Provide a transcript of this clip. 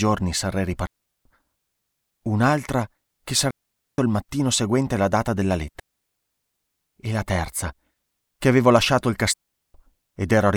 giorni sarei ripartito. Un'altra, che sarei il mattino seguente la data della lettera. E la terza, che avevo lasciato il castello ed ero